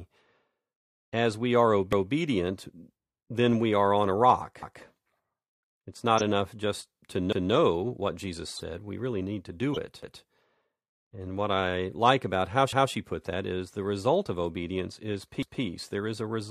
As we are obedient, then we are on a rock. It's not enough just to know what Jesus said, we really need to do it. And what I like about how she put that is the result of obedience is peace. There is a